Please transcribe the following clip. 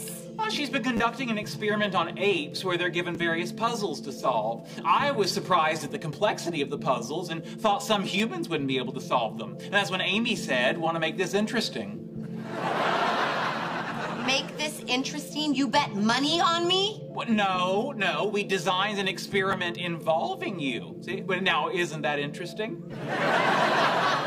this? Well, she's been conducting an experiment on apes where they're given various puzzles to solve. I was surprised at the complexity of the puzzles and thought some humans wouldn't be able to solve them. And that's when Amy said, want to make this interesting make this interesting, you bet money on me? no, no. We designed an experiment involving you. See, But now, isn't that interesting?